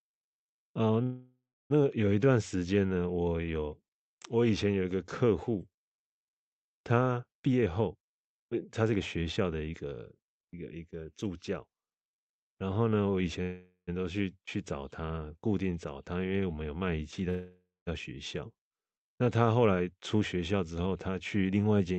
哦，那有一段时间呢，我有我以前有一个客户，他毕业后，他是一个学校的一个一个一个助教，然后呢，我以前都去去找他，固定找他，因为我们有卖仪器到学校。那他后来出学校之后，他去另外一间